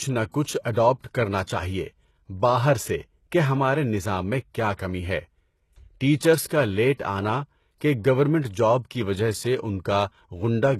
نہ کچھ اڈاپٹ کرنا چاہئے باہر سے کہ ہمارے نظام میں کیا کمی ہے، ٹیچرس کا لیٹ آنا کہ گورمنٹ جاب کی وجہ سے ان کا غنڈہ